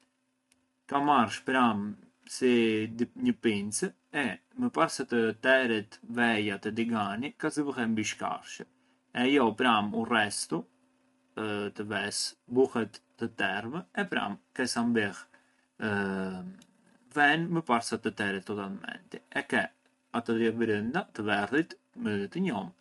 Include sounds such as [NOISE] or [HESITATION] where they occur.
Ka marrsh pra’ si- një pincë e më parë sa të teret veja te digani ka zësh fill e mbishkarsh e ajo pranë u restu të vesë buhet termë e pra’ ke sa mbyll [HESITATION] venë më parë sa të teret totalmenti e ke ata dhi abrënda, të verdhit, më të njomë